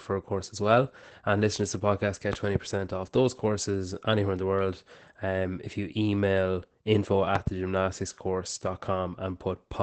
preferred course as well. And listeners to the podcast get 20% off those courses anywhere in the world um, if you email info at the course.com and put